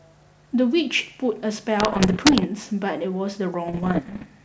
the witch put a spell on the prince but it was the wrong one